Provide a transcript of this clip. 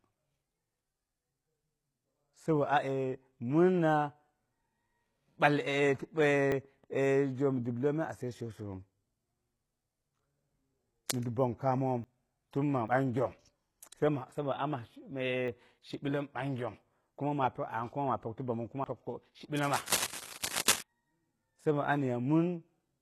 sabo a eee murna ɓal development association noom. gin bəom kaamoom tima bagyoom saba ama eee shibilum bagyoom kuma ma pi anang kuma ma pyok ti bəomong kuma a pyok ko shibilomas. Sabo a niya min